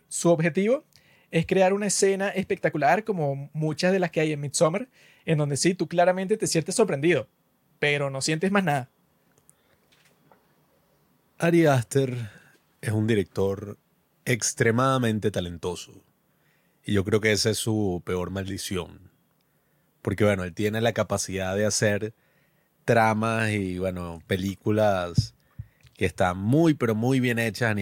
su objetivo es crear una escena espectacular como muchas de las que hay en Midsommar, en donde sí, tú claramente te sientes sorprendido, pero no sientes más nada. Ari Aster es un director extremadamente talentoso. Y yo creo que esa es su peor maldición. Porque bueno, él tiene la capacidad de hacer tramas y bueno, películas que están muy pero muy bien hechas a